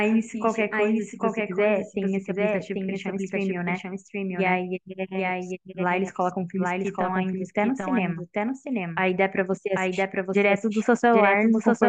Assiste. Aí, se qualquer coisa, se você quiser, tem esse aplicativo que ele chama Streamio, né? E aí, é- lá eles colocam filmes que estão ainda até no cinema. Aí dá pra você assistir direto do seu